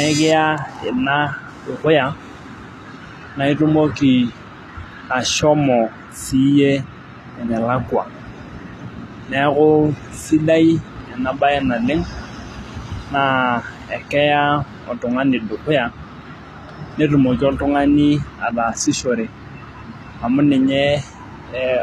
ekiya ina dukuya, na itumoki ashomo sie ene lakua niaku esidai ena bae naleng na ekiya dukuya, netumoki oltungani atasishore, amu ninye